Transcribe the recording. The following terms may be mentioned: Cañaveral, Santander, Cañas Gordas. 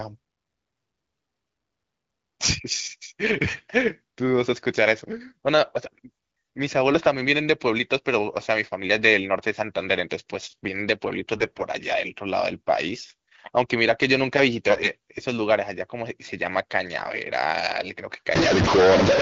tambo. Tú vas a escuchar eso. Bueno, Mis abuelos también vienen de pueblitos, pero, o sea, mi familia es del norte de Santander, entonces, pues, vienen de pueblitos de por allá, del otro lado del país. Aunque mira que yo nunca visité eh, esos lugares allá, como se, se llama Cañaveral, creo que Cañas Gordas.